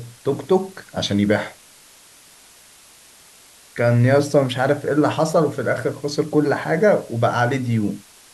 توك توك عشان يبيعهم كان يا اسطى مش عارف ايه اللي حصل وفي الاخر خسر كل حاجه وبقى عليه ديون